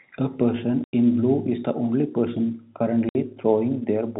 A person in blue is the only person currently throwing their